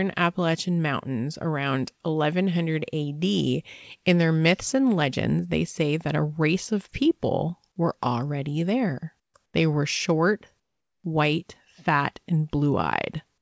Appalachian Mountains around 1100 AD, in their myths and legends, they say that a race of people were already there. They were short, white, fat, and blue eyed.